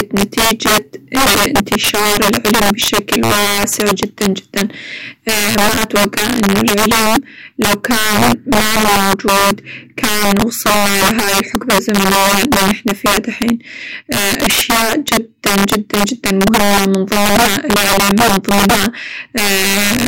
نتيجة انتشار العلم بشكل واسع جدًا جدًا، ما أتوقع إنه العلم لو كان مانه موجود كان وصلنا لهاي الحقبة الزمنية اللي نحنا فيها دحين، أشياء جدًا جدًا جدًا مهمة من ظمنها العلم، من ظمنها